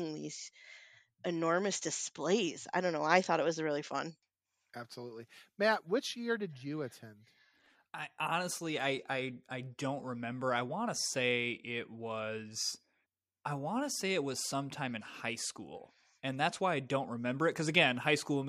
these enormous displays. I don't know. I thought it was really fun. Absolutely, Matt. Which year did you attend? I honestly, I I, I don't remember. I want to say it was, I want to say it was sometime in high school and that's why I don't remember it. Because again, high school